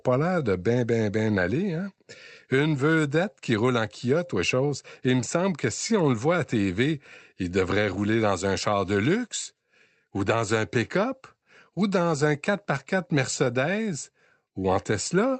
pas l'air de bien, ben bien ben aller, hein? Une vedette qui roule en Kia, toi chose, il me semble que si on le voit à TV, il devrait rouler dans un char de luxe, ou dans un pick-up, ou dans un 4x4 Mercedes, ou en Tesla.